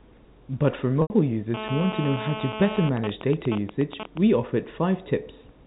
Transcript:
but for mobile users who want to know how to better manage data usage we offered five tips